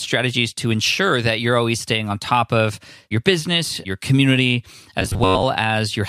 strategies to ensure that you're always staying on top of your business, your community, as well as your